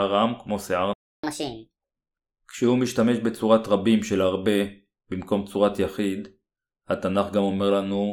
כמו שיער נשים. כשהוא משתמש בצורת רבים של הרבה, במקום צורת יחיד, התנ"ך גם אומר לנו